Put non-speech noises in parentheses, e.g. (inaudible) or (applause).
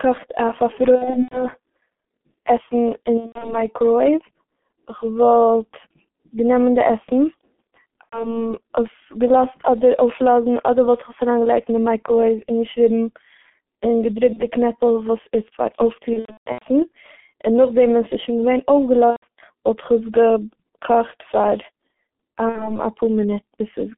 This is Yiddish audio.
געקאכט א פארפרוירענע עסן אין די מייקראוועיוו. כ'וואלט גענומען די עסן (hesitation) עס געלאזט אדער אויפלאזן אדער וואלט איך עס אריינגעלייגט אין די מייקארוועיוו און געשריבן- געדריקט די קנעפל וואס איז פאר אויפצולאזן עסן און נאכדעם ווען ס'איז שוין געווען אויפגעלאזט וואלט איך עס געקאכט פאר (hesitation) אפאר מונוט ביז ס'איז